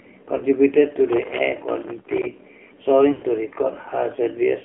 contributed to the air quality soaring to record hazardous